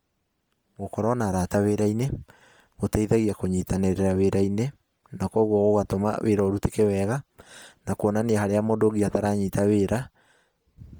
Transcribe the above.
Gũkorwo na arata wĩra-inĩ, gũteithagia kũnyitanĩrĩra wĩra-inĩ, na koguo gũgatũma wĩra ũrutĩke wega, na kuonania harĩa mũndũ ũngĩ